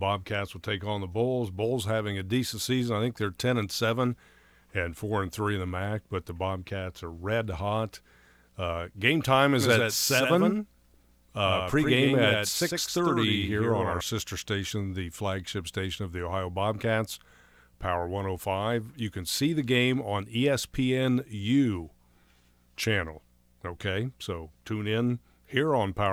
Bobcats will take on the Bulls. Bulls having a decent season. I think they're 10 and 7 and 4 and 3 in the MAC, but the Bobcats are red hot. Uh, game time is at seven. Uh, pregame at 6:30 here on our sister station, the flagship station of the Ohio Bobcats, Power 105. You can see the game on ESPN U channel. Okay, so tune in here on Power